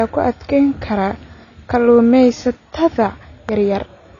ku adkaan kara kalluumaysatada yaryar.